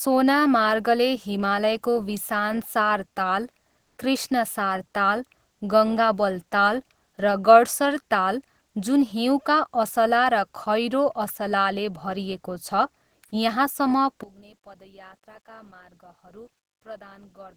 सोनामार्गले हिमालयको विसानसार ताल, कृष्णसार ताल, गङ्गाबल ताल र गड्सर ताल, जुन हिउँका असाला र खैरो असालाले भरिएको छ, यहाँसम्म पुग्ने पदयात्राका मार्गहरू प्रदान गर्दछ।